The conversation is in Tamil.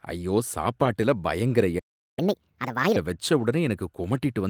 ஐயோ, சாப்பாட்டுல பயங்கர எண்ணெய், அத வாய்ல வச்ச உடனே எனக்கு குமட்டிட்டு